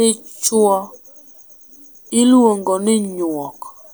madichuo iluongo ni nyuok.